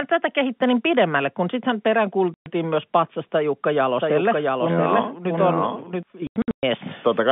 tätä kehittelin pidemmälle, kun sittenhän peräänkuulteltiin myös patsasta Jukka Jaloselle, kun Joo. nyt on ihmemies. Totta kai.